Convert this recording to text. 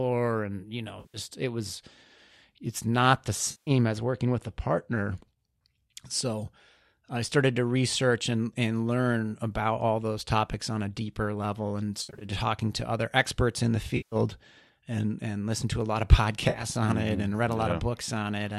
floor, and you know, just it was. It's not the same as working with a partner. So, I started to research and, and learn about all those topics on a deeper level and started talking to other experts in the field and, and listened to a lot of podcasts on mm-hmm. it and read a lot yeah. of books on it.